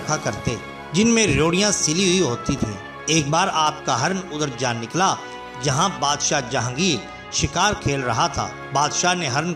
رکھا کرتے جن میں ریوڑیاں سلی ہوئی ہوتی تھیں ایک بار آپ کا ہرن ادھر جان نکلا جہاں بادشاہ جہانگیر شکار کھیل رہا تھا بادشاہ نے ہرن